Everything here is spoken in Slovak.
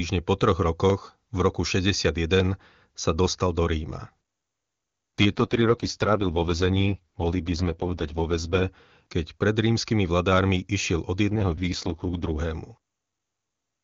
po troch rokoch, v roku 61, sa dostal do Ríma. Tieto tri roky strávil vo vezení, mohli by sme povedať vo väzbe, keď pred rímskymi vladármi išiel od jedného výsluchu k druhému.